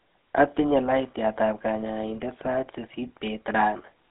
Atinye laitiatap kanyaindet sait sisit beet rani.